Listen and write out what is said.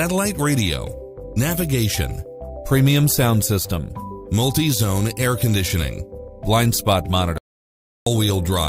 satellite radio, navigation, premium sound system, multi-zone air conditioning, blind spot monitor, all-wheel drive,